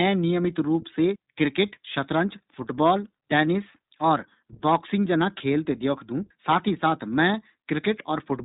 मैं नियमित रूप से क्रिकेट, फूटबॉल, शतरंज, टेनिस और बॉक्सिंग जना खेल थें देखदू। साथ ही मैं क्रिकेट और फूटबॉल